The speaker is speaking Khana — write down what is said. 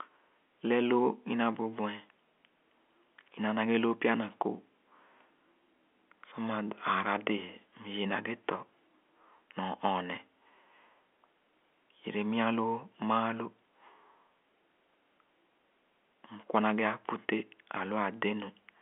le loo ina bu bue, ina na ghe loo pya na kooh. Sor maa aara day, myiina ghe tɔ myor-ɔɔneh, ahu adó-nu.